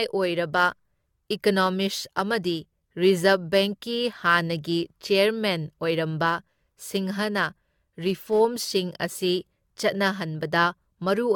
ꯑꯣꯏꯔꯕ ꯏꯀꯣꯅꯣꯃꯤꯁꯠ ꯑꯃꯗꯤ ꯔꯤꯖꯔꯕ ꯕꯦꯡꯛꯀꯤ ꯍꯥꯟꯅꯒꯤ ꯆꯦꯔꯃꯦꯟ ꯑꯣꯏꯔꯝꯕ ꯁꯤꯡꯍꯅ ꯔꯤꯐꯣꯔꯃꯁꯤꯡ ꯑꯁꯤ ꯆꯠꯅꯍꯟꯕꯗ ꯃꯔꯨ